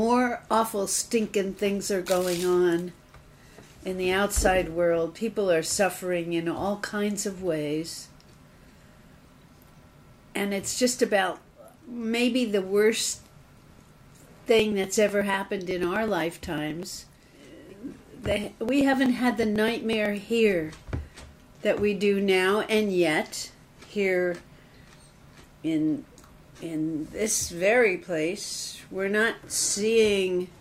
more awful stinking things are going on in the outside world, people are suffering in all kinds of ways. And it's just about maybe the worst thing that's ever happened in our lifetimes. They, we haven't had the nightmare here that we do now, and yet here in in this very place, we're not seeing